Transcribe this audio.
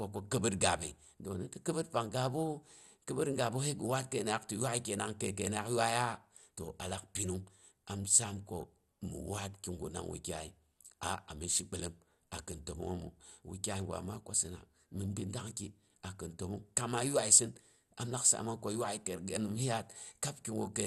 kɨɓəit gaabbəi, to mi ti kɨbəit pang gaabbu, kɨbəitgaabbu sai gi waat kəinangngaaku ti yuaiya kenang, kəi kəinangyang yuaiya? To alak pinung. Am saam ko mi waat kiguna wukyai a am shibilom a kin təmongngomu. Wukyai gira ma kwasɨna mɨn bi danki akin təmong kang maa yuaisin, am lak saamang ko yilai kəi byeet, nimsi yaat kab kigu kəi